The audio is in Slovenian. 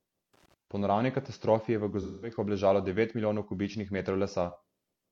Po naravni katastrofi je v obležalo devet milijonov kubičnih metrov lesa.